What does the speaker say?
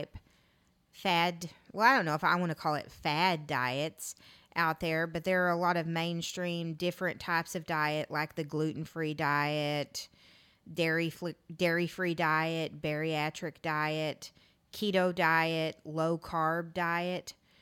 fad, well, I don't know if I want to call it fad diets out there, but there are a lot of mainstream different types of diet, like the gluten free diet, dairy fl- dairy free diet, bariatric diet, keto diet, low carb diet.